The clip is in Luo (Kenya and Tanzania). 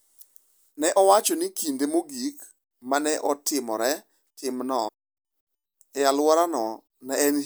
Ne owacho ni kinde mogik ma ne otimore timno e alworano ne en e